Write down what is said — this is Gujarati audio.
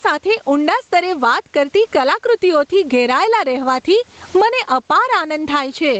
સાથે ઊંડા સ્તરે વાત કરતી કલાકૃતિઓથી ઘેરાયેલા રહેવાથી મને અપાર આનંદ થાય છે.